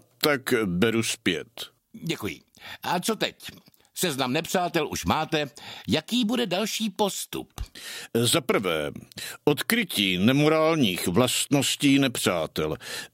tak beru zpět. Děkuji. A co teď? Seznam nepřátel už máte. Jaký bude další postup? Za prvé, odkrytí nemorálních vlastností nepřátel.